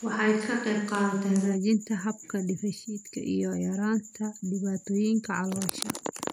Waxay ka qaybqaadataa hagaajinta habka dheef-shiidka iyo yaraynta dhibaatooyinka caloosha.